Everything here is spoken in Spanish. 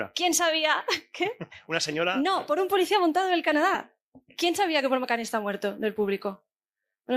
¿Quién sabía? ¿Qué? ¿Una señora? No, por un policía montado del Canadá. ¿Quién sabía que Paul McCartney está muerto del público? no